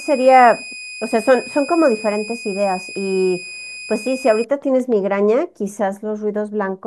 sería, o sea, son, son como diferentes ideas y pues sí, si ahorita tienes migraña, quizás los ruidos blancos